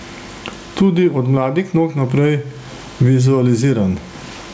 Tudi od mladih nog naprej vizualiziram.